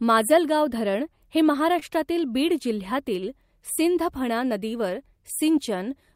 माजलगाव धरण हे महाराष्ट्रातील बीड जिल्ह्यातील सिंधफणा नदीवर सिंचन